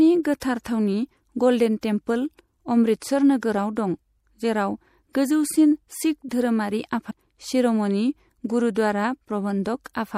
गोथार थावनि, golden temple, Amritsar नोगोराव दं, जेराव गोजौसिन सिख धोरोमारि आफाद शिर'मणि गुरुद्वारा प्रबन्धक